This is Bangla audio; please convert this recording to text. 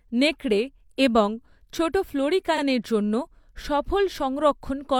নেকড়ে এবং ছোট ফ্লোরিকানের জন্য সফল সংরক্ষণ